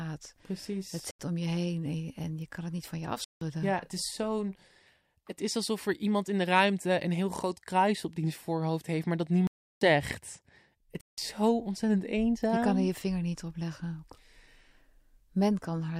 gaat. Precies. Het zit om je heen en je, kan het niet van je afschudden. Ja, het is zo'n... Het is alsof er iemand in de ruimte een heel groot kruis op diens voorhoofd heeft, maar dat niemand zegt. Het is zo ontzettend eenzaam. Je kan er je vinger niet op leggen men kan haar